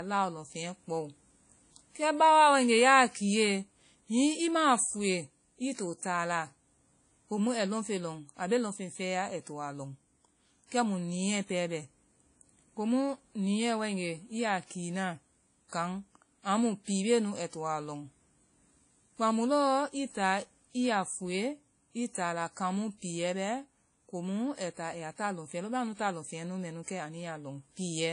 laa lɔnfeŋɛ kpoao. kɛ baawaa waegee, yaa kiiyee, hihi i maa fue, i to taa la kɛmu ai to lɔnfen lɔn, a bee lɔn fen fɛɛya ai to a lɔŋ kɛmu niiɛ pɛɛ bɛ. komu niiyɛ waegee i yaa kilinaa, kan amu pii bee nu ai to a lɔŋ. kpaŋ mu lɔɔ i taa i yaa fue, i taa la kaamu piiyɛ bɛ komu ai taa aiya ta lɔnfeŋɛ lɔn. ŋbɛŋ anu ta lɔnfeŋɛ mɛnu kɛ anui yaa lɔn, piiyɛ.